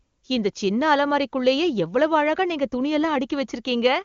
இந்த சின்ன அலமாரிக்குள்ளயே எவ்வளவு அழகா நீங்க துணி எல்லாம் அடுக்கி வச்சிருக்கீங்க!